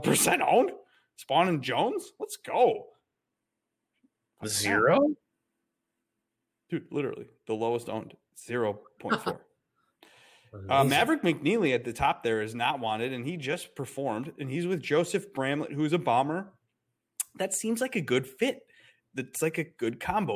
percent owned, Spaun and Jones, let's go. Zero, dude. Literally the lowest owned, zero point four. Uh, Maverick McNealy at the top there is not wanted, and he just performed, and he's with Joseph Bramlett, who's a bomber. That seems like a good fit. That's like a good combo.